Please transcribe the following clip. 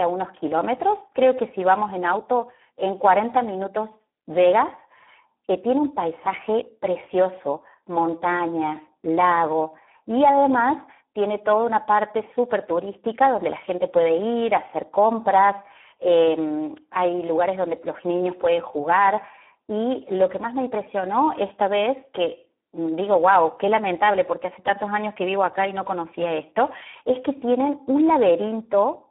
a unos kilómetros. Creo que si vamos en auto, en 40 minutos llegas. eh, tiene un paisaje precioso, montañas, lago y además tiene toda una parte súper turística donde la gente puede ir a hacer compras, em, hay lugares donde los niños pueden jugar y lo que más me impresionó esta vez que mm, digo, wow, qué lamentable porque hace tantos años que vivo acá y no conocía esto, es que tienen un laberinto